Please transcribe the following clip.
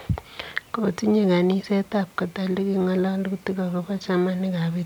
Kotinye kaniseet ab katoliki ngololuutik agobo chamaniik ab